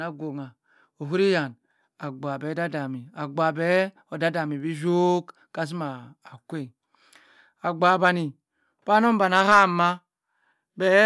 asina agwongha ohwiri yan abua bh odadami, abua bh odadami bi vioke ka zima akwe, abua vanny kpanong ahama bh